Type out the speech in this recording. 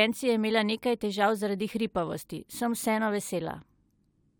je imela nekaj težav zaradi hripavosti: "Sem vseeno vesela.